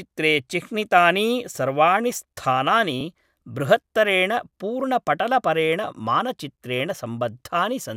चिह्नितानि सर्वाणि स्थानानि बृहत्तरेण पूर्णपटलपरेण मानचित्रेण सम्बद्धानि